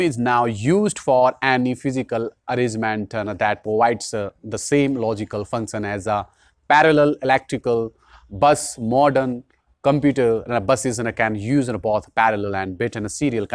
is now used for any physical arrangement uh, that provides uh, the same logical function as a parallel electrical bus modern computer buses uh, can use both parallel and bit and serial